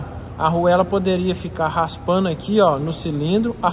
a arruela poderia ficar raspando aqui ó, no cilindro,